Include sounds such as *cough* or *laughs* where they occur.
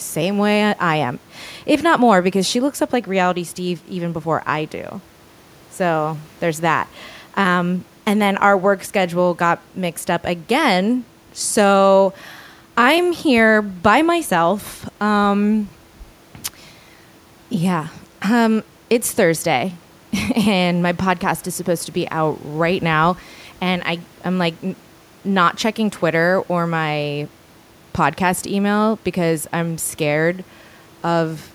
same way I am, if not more, because she looks up like Reality Steve even before I do. So there's that. Um, and then our work schedule got mixed up again. So I'm here by myself. Um, yeah. Um, it's Thursday. *laughs* and my podcast is supposed to be out right now and I I'm like n- not checking Twitter or my podcast email because I'm scared of